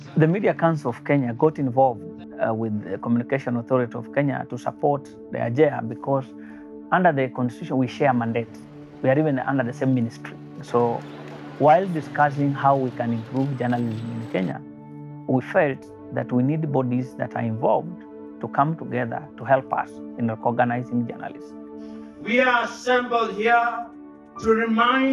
The Media Council of Kenya got involved uh, with the Communication Authority of Kenya to support the AJA because under the constitution we share mandate. We are even under the same ministry. So while discussing how we can improve journalism in Kenya, we felt that we need bodies that are involved to come together to help us in organizing journalism. We are assembled here to remind